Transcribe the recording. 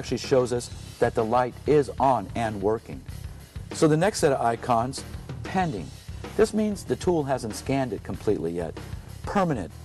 actually shows us that the light is on and working. So the next set of icons, pending. This means the tool hasn't scanned it completely yet. Permanent,